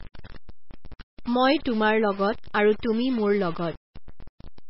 মই তোমাৰ লগত আৰু তুমি মোৰ লগত৷